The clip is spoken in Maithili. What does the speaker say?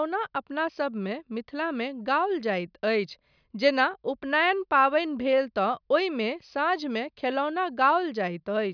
अपनासभमे मिथिलामे गाओल जाइत अछि जेना उपनयन पाबनि भेल तँ ओहिमे साँझमे खेलौना गाओल जाइत अछि।